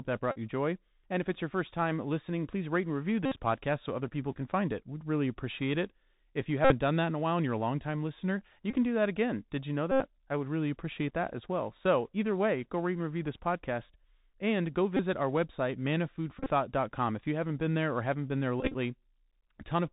hope that brought you joy. And if it's your first time listening, please rate and review this podcast so other people can find it. We'd really appreciate it. If you haven't done that in a while and you're a longtime listener, you can do that again. Did you know that? I would really appreciate that as well. So, either way, go rate and review this podcast and go visit our website, mannafoodforthought.com. If you haven't been there or haven't been there lately, a ton of